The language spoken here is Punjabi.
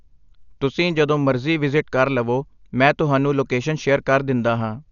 ਤੁਸੀਂ ਜਦੋਂ ਮਰਜ਼ੀ ਵਿਜ਼ਿਟ ਕਰ ਲਵੋ, ਮੈਂ ਤੁਹਾਨੂੰ ਲੋਕੇਸ਼ਨ ਸ਼ੇਅਰ ਕਰ ਦਿੰਦਾ ਹਾਂ।